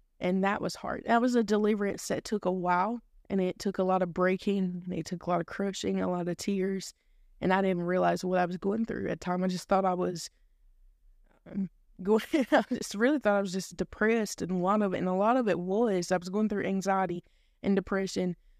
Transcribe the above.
And that was hard. That was a deliverance that took a while and it took a lot of breaking and it took a lot of crushing, a lot of tears. And I didn't realize what I was going through at the time. I just thought I was um, going, I just really thought I was just depressed. And a lot of it, and a lot of it was I was going through anxiety and depression.